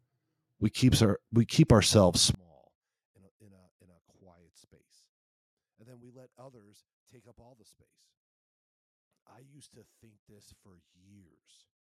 We keeps our we keep ourselves small in a in a in a quiet space and then we let others take up all the space. I used to think this for years.